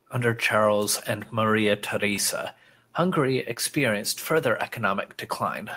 Under Charles and Maria Theresa, Hungary experienced further economic decline.